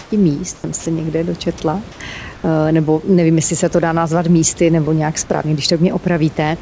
míst, jsem se někde dočetla, eh, nebo nevím, jestli se to dá nazvat místy, nebo nějak správně, když tak mě opravíte.